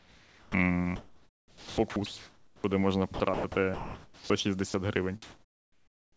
Спокус, куди можна потратити 160 гривень.